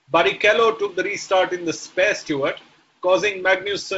Barrichello took the restart in the spare Stewart, causing Magnussen